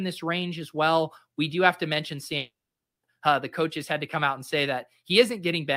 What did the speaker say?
this range as well, we do have to mention Sam Uh, the coaches had to come out and say that he isn't getting